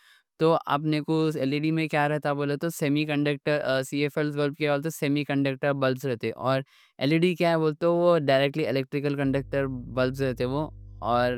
تو اپن کو اس ایل ای ڈی میں کیا رہتا بولے تو سیمی کنڈکٹر رہتا۔ اور ایل ای ڈی کیا ہے بولتا، وہ ڈائریکٹلی الیکٹریکل کنڈکٹر بلب رہتا۔ اور